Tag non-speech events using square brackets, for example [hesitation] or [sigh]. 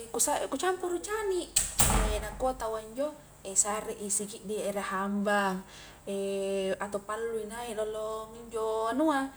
ku sa kucampuru cani', [hesitation] nakua taua injo, [hesitation] sare i sikiddi ere hambang, [hesitation] atau pallu i naik lollong injo anua,